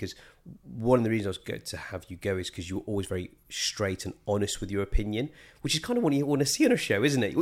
one of the reasons I was good to have you go is because you were always very straight and honest with your opinion, which is kind of what you want to see on a show, isn't it? What